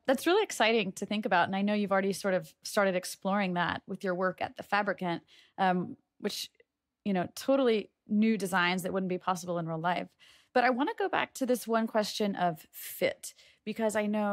that's really exciting to think about. And I know you've already sort of started exploring that with your work at the Fabricant, um, which, you know, totally new designs that wouldn't be possible in real life. But I want to go back to this one question of fit, because I